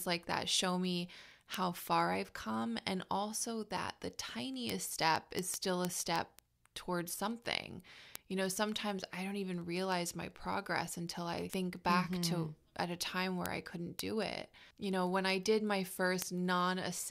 like that show me how far I've come, and also that the tiniest step is still a step towards something. You know, sometimes I don't even realize my progress until I think back mm-hmm. to at a time where I couldn't do it. You know, when I did my first non